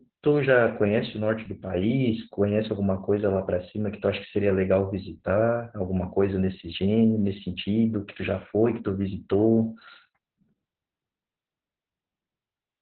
tu já conhece o norte do país? Conhece alguma coisa lá para cima que tu acha que seria legal visitar? Alguma coisa nesse gênero, nesse sentido, que tu já foi, que tu visitou?